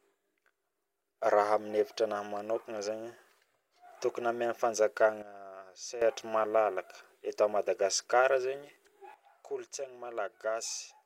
Rah aminy hevitra anahy manokagna zaigny tokiny amiany fanjakagna sehatra malalaka eto a madagascar kolotsaigna malagasy